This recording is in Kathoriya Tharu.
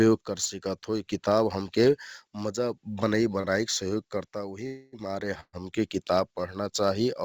उपयोग करसिकत होइ । किताब हमके मजा मनैं बनाइक सहयोग करता । उहिमारे हमके किताब पढना चाहि